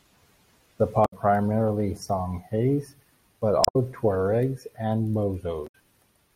The primarily Songhais but Tuaregs and Bozos.